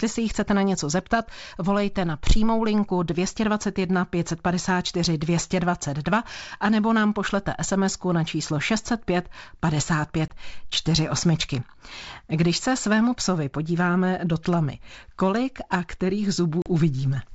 si ji chcete na něco zeptat, volejte na přímou linku 221 554 222 a nebo nám pošlete sms na číslo 605 55 48. Když se svému psovi podíváme do tlamy, kolik a kterých zubů uvidíme?